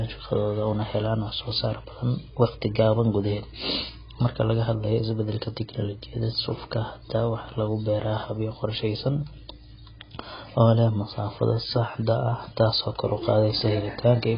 shaqadooda una helaan wax soo saar badan waqti gaaban gudaheed. Marka laga hadlayo isbeddelka tiknoolajiyada, sufka hadda waxaa lagu beeraa habyo qorshaysan oo leh masaafada saxda ah taasoo kor u qaadaysa helitaanka